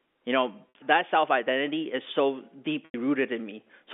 You know, that self identity is so deeply rooted in me. So